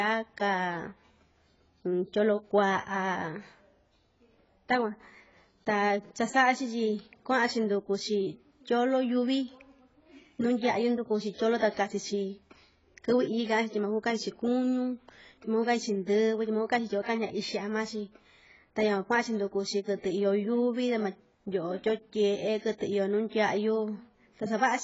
tyaka tyolo kua'a takuan ta cha‑sa'a‑chi tyi kua'an‑chi nduku‑chi tyolo yuvi nuu ndya'yu nduku‑chi tyolo ta kachi‑chi kɨvɨ ií ka'an‑chi tyi makuu kachi‑chi kuñu tyi maku kachi‑chi ndɨvɨ tyi maku kachi‑chi tyi kuakaña ixi ama‑chi ta yukuan kua'an‑chi nduku‑chi kɨtɨ iyo yuvi ta ma ndyo'o tyoo tye'e kɨtɨ iyo nuu ndya'yu ta sava'a‑chi